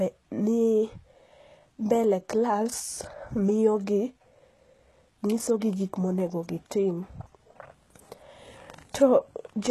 mbele klas nyisogi gik monego gitim. To